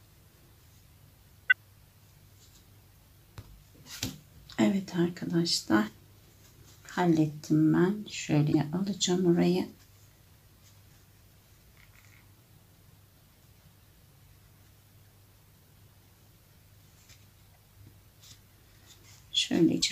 Evet arkadaşlar hallettim ben şöyle alacağım orayı şöyle